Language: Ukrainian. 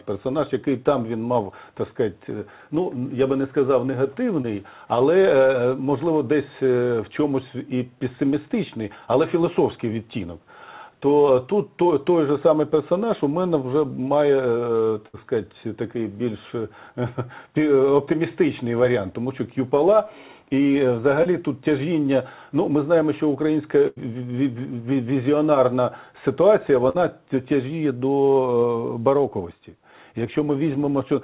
Персонаж, який там він мав, так сказати, е, ну я би не сказав негативний, але е, можливо десь в чомусь і песимістичний, але філософський відтінок то тут то, той же самий персонаж у мене вже має е, так сказати, такий більш е, оптимістичний варіант, тому що кюпала. І, е, взагалі, тут тяжіння. Ну, ми знаємо, що українська візіонарна ситуація вона тяжіє до бароковості. Якщо ми візьмемо, що